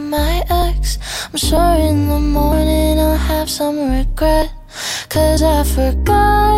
my ex I'm sure in the morning I'll have some regret Cause I forgot